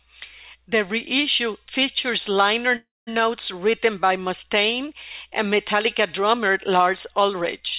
The reissue features liner notes written by Mustaine and Metallica drummer Lars Ulrich.